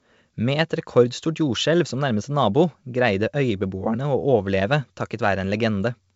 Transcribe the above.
Med et rekordstort jordskjelv som nærmeste nabo, greide øybeboerne å overleve takket være en legende.